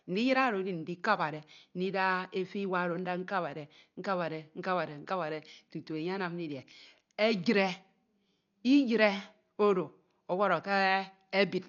Ndiyid e oro edi ndikabade, nda efa iwa oro nda nkabade, nkabade, nkabade, nkabade tutu enye eyire, iyire oro ọwọrọ ke ebid,